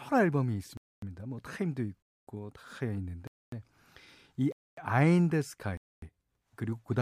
앨범이 있습니다. 뭐 타임도 있고 다 있는데 이아인데 스카이 그리고 그